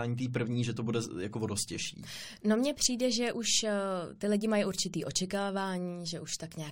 té první, že to bude jako o dost těžší. No mně přijde, že už uh, ty lidi mají určitý očekávání, že už tak nějak